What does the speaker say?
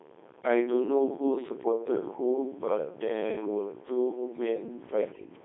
I don't know who supported who but there were two men fighting